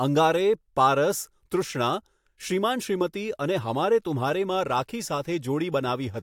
'અંગારે', 'પારસ', 'તૃષ્ણા', 'શ્રીમાન શ્રીમતી' અને 'હમારે તુમ્હારે'માં રાખી સાથે જોડી બનાવી